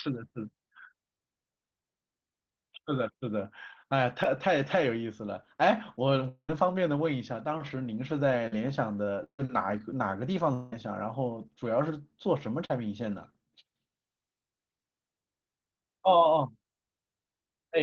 是的，是的。是的，是的，哎呀，太太太有意思了。哎，我能方便的问一下，当时您是在联想的，就哪一个哪个地方联想，然后主要是做什么产品线的？哦哦，哦，哎